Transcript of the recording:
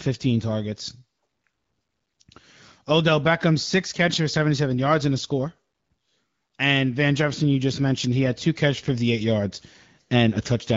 15 targets. Odell Beckham, six catches for 77 yards and a score. And Van Jefferson, you just mentioned, he had two catches, 58 yards, and a touchdown.